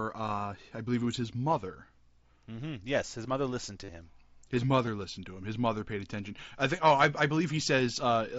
uh, I believe it was his mother. Mm-hmm. Yes, his mother listened to him. His mother listened to him. His mother paid attention. I think. Oh, I, I believe he says uh,